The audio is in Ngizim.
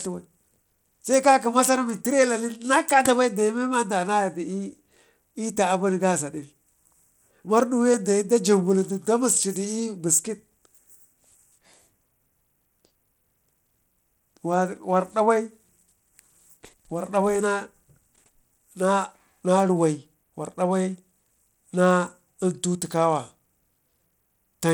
bai se kaƙi masarami terelalin nak kada bai memma da nayadu l'ta aben gaz- adin, mardu ye dayi dajimbuludu da mus cidu l'biskit war warda bai warda baina na ruwai warda bai na intu teka wa